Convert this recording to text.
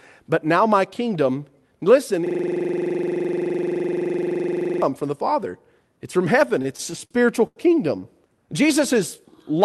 But now my kingdom, listen, from? From the Father. It's from heaven, it's the spiritual kingdom. Jesus'